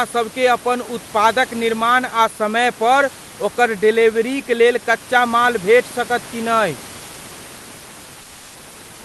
हमरासभकेँ अपन उत्पादक निर्माण आ समय पर ओकर डेलीवेरीक लेल कच्चा माल भेटि सकत कि नहि।